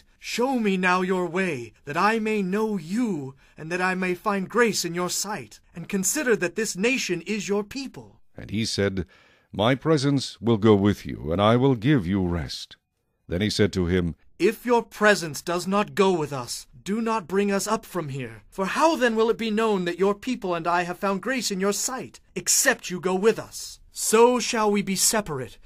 show me now your way, that I may know you, and that I may find grace in your sight, and consider that this nation is your people. And he said, My presence will go with you, and I will give you rest. Then he said to him, If your presence does not go with us, do not bring us up from here. For how then will it be known that your people and I have found grace in your sight, except you go with us? So shall we be separate,